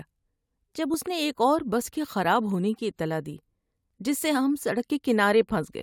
جب اس نے ایک اور بس کے خراب ہونے کی اطلاع دی، جس سے ہم سڑک کے کنارے پھنس گئے۔